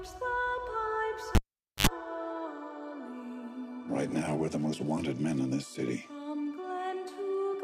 Right now, we're the most wanted men in this city. From glen to